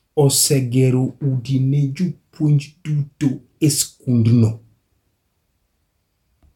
osegero udi ne jopuonj duto e skundno.